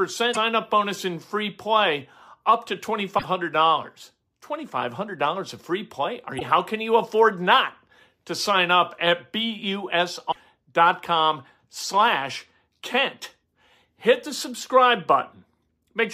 sign up bonus in free play up to $2500 $2500 of free play are how can you afford not to sign up at busr.com slash kent hit the subscribe button. Make